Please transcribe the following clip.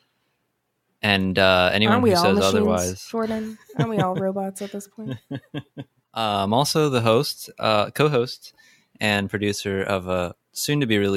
And uh, anyone who says machines, otherwise, Jordan, aren't we all robots at this point? I'm um, also the host, uh, co-host, and producer of a soon-to-be-released